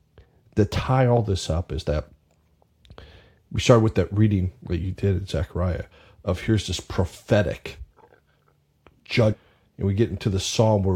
To tie all this up is that we started with that reading that you did in Zechariah of here's this prophetic judgment And we get into the psalm where